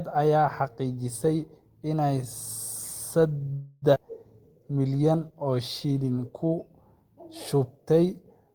ayaa xaqiijisay inay saddex milyan oo shilin ku shubtay